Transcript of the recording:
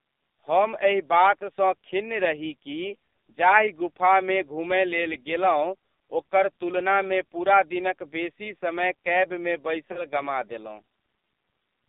हम एहि बातसँ खिन्न रही कि जाहि गुफामे घुमय लेल गेलहुँ ओकर तुलनामे पूरा दिनक बेसी समय कैबमे बैसल गमा देलहुँ।